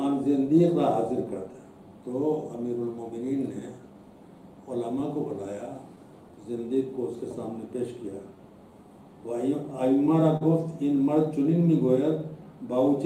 जिंदगी का हाजिर करता हैं तो अमीरमिन ने उलमा को बुलाया जिंदगी को उसके सामने पेश किया वह आयमारा गुफ्त इन मर्द चुनिन में गोयर बाउचे